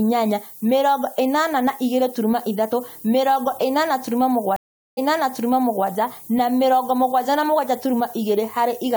inyanya, mĩrongo ĩnana na igĩrĩ turuma ithatu, mirongo ĩnana turuma mũgwanja, na mĩrongo mũgwanja na mũgwanja turuma igĩrĩ harĩ igana